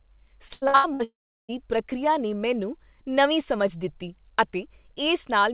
ਸਲਾਹ ਮਸ਼ਵਰੇ ਦੀ ਪ੍ਰਕਿਰਿਆ ਨੇ ਮੈਨੂੰ ਨਵੀਂ ਸਮਝ ਦਿੱਤੀ ਅਤੇ ਇਸ ਨਾਲ